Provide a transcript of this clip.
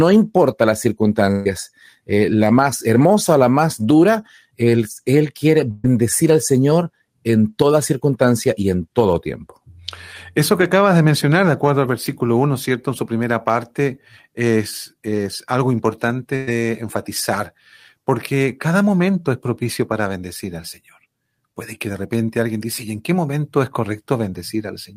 importa las circunstancias, eh, la más hermosa o la más dura, él, quiere bendecir al Señor en toda circunstancia y en todo tiempo. Eso que acabas de mencionar, de acuerdo al versículo 1, ¿cierto? En su primera parte es, es, algo importante de enfatizar, porque cada momento es propicio para bendecir al Señor. Puede que de repente alguien dice, ¿y en qué momento es correcto bendecir al Señor?